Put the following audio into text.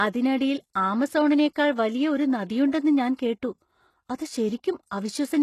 അതിനടിയിൽ ആമസോണിനേക്കാൾ വലിയ ഒരു നദിയുണ്ടെന്ന് ഞാൻ കേട്ടു , അത് ശരിക്കും അവിശ്വസനീയമാണ്!